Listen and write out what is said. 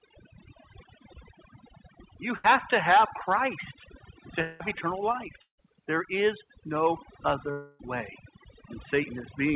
You have to have Christ to have eternal life. There is no other way. And Satan is being